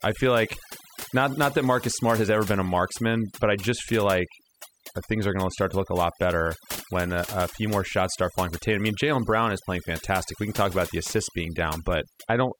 I feel like not not that Marcus Smart has ever been a marksman, but I just feel like uh, things are going to start to look a lot better when a, uh, a few more shots start falling for Tatum. I mean, Jaylen Brown is playing fantastic. We can talk about the assists being down, but I don't